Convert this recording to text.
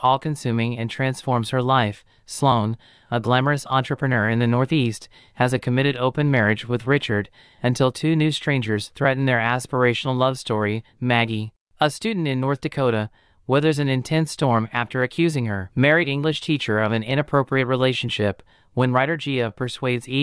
all consuming and transforms her life. Sloan, a glamorous entrepreneur in the Northeast, has a committed open marriage with Richard until two new strangers threaten their aspirational love story. Maggie, a student in North Dakota, withers an intense storm after accusing her married English teacher of an inappropriate relationship when writer Gia persuades each